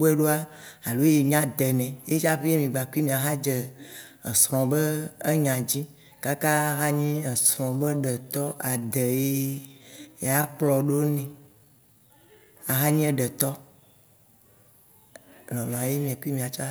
kpɔeɖoa, alo ye nya de nɛ. Ye tsaƒe mìa kui mìa xa dze, esrɔ̃ be enya dzi, kaka ava nyi esrɔ̃ be ɖetɔ, ade yi yea kplɔɖo nɛ aha nyi eɖetɔ. Lɔlɔ ye mi kui miatsɔ